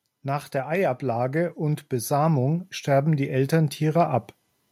Nach der Eiablage und Besamung sterben die Elterntiere ab.